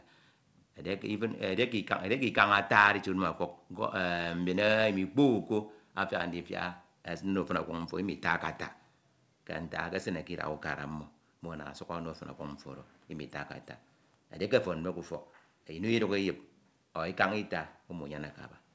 edieke, ifin edieke Ikañ atade itie unim ọkuk kọ mme Ikpo owu ko afiak ndifak ono fin ọkuk mfo Imitakke tak ke ntak ekesine k’idak ukema mmo, mmo ana ọsuk ono fin ọkuk mfo oro, lmitakke tak edieke ofo enimde k’ufọk, Ino Iduk Iyip ọ Ikañ eta, umunyeneke aba.